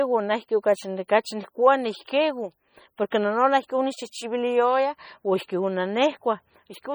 ocachi nicuah ihquin porque nonanah ohcon onechchihchiuilaya uan ohcon ninecuah,